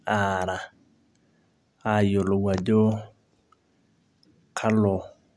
aara ayiolou ajo kalo